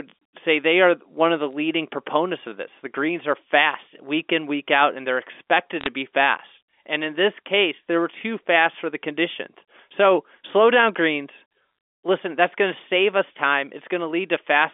would say they are one of the leading proponents of this. The greens are fast week in, week out, and they're expected to be fast. And in this case, they were too fast for the conditions. So slow down greens. Listen, that's going to save us time. It's going to lead to faster